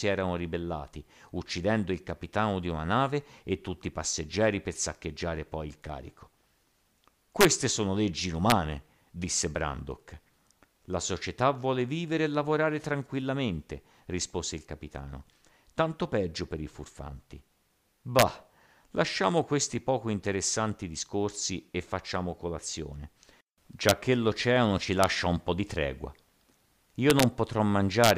erano ribellati, uccidendo il capitano di una nave e tutti i passeggeri per saccheggiare poi il carico. Queste sono leggi inumane, disse Brandok. La società vuole vivere e lavorare tranquillamente, rispose il capitano. Tanto peggio per i furfanti. Bah, lasciamo questi poco interessanti discorsi e facciamo colazione, già che l'oceano ci lascia un po' di tregua. Io non potrò mangiare